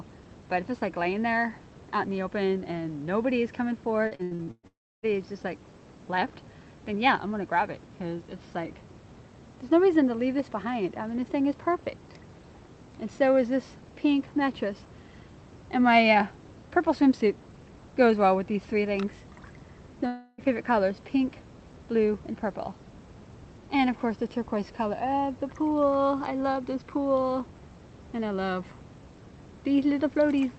But if it's like laying there out in the open and nobody is coming for it and is just like left, then yeah, I'm gonna grab it because it's like there's no reason to leave this behind. I mean, this thing is perfect. And so is this pink mattress, and my uh, purple swimsuit goes well with these three things. They're favorite colors, pink, blue, and purple. And of course the turquoise color of the pool. I love this pool. And I love these little floaties.